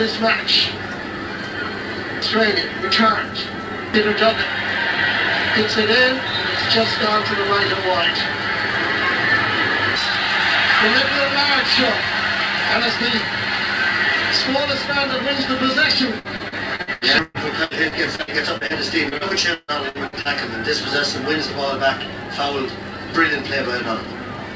this match. training, returned. Peter Duggan gets it in. It's just gone to the right of white. The middle and large shot. And it's the uh, smallest man that wins the possession. Yeah, when Kyle Hill gets that, he gets up ahead of Steve. But look at Shane O'Donnell, able with the tackle, and dispossessed and wins the ball back, fouled. Brilliant play by O'Donnell.